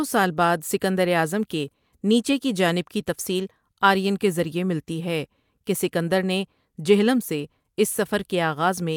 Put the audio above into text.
سال بعد سکندر اعظم کے نیچے کی جانب کی تفصیل آرین کے ذریعے ملتی ہے کہ سکندر نے جہلم سے اس سفر کے آغاز میں